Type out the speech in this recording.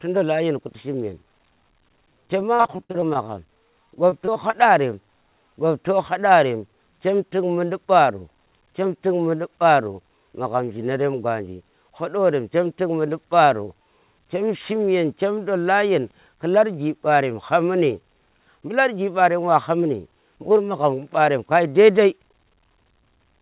tu ndola yen ku ti shim yen chema hutoro magham gap to hadarem, gap to hadarem chem tik mundi mbaro, chem tik mundi mbaro magham jhinarem gwanji hudorem chem tuk mundi mbaro chem shim yen chem ndola yen ku larji mbarem tu ha munni, mbu larji mbarem wa ha munni mburi magham mbarem kayi dai dai